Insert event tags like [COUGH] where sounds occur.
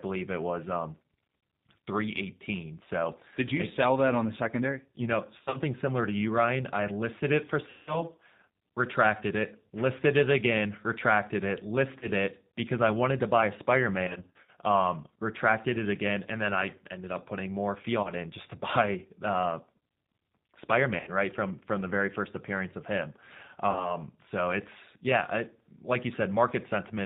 believe it was um 318. So Did you I, sell that on the secondary? You know, something similar to you, Ryan. I listed it for sale, retracted it, listed it again, retracted it, listed it because I wanted to buy a Spider-Man, um, retracted it again, and then I ended up putting more fiat in just to [LAUGHS] buy uh, Spider-Man right from from the very first appearance of him. Um, so it's yeah, like you said, market sentiment